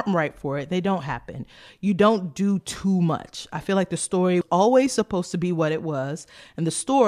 right for it, they don't happen. You don't do too much. I feel like the story always supposed to be what it was. And the story,